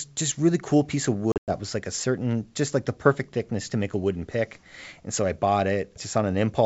just really cool piece of wood that was like a certain just like the perfect thickness to make a wooden pick. And so I bought it just on an impulse